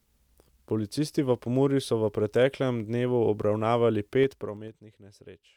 Policisti v Pomurju so v preteklem dnevu obravnavali pet prometnih nesreč.